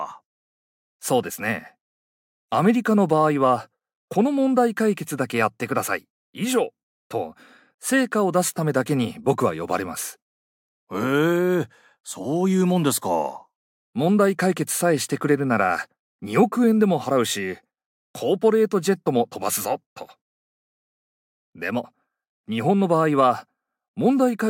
かそうですねアメリカの場合はこの問題解決だけやってください。以上。と、成果を出すためだけに僕は呼ばれます。へえ、そういうもんですか。問題解決さえしてくれるなら、2億円でも払うし、コーポレートジェットも飛ばすぞ、と。でも、日本の場合は、問題解